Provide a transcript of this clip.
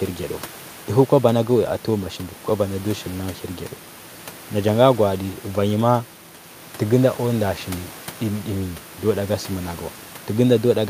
hirgyaɗi wa dɚhɚ kwaba na gɚ uya tɚwo masi ndu kwaba nda ndo shilna ngɚ hirgyaɗi wa na ja ga gwa’aɗi vanyi ma, a tɚ gɚ nda o nda shili dimi nyi ndo da ga sɚ managɚ tɚ gɚ nda ndo ɗa